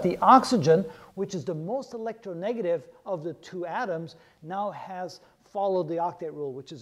the oxygen, which is the most electronegative of the two atoms, now has followed the octet rule, which is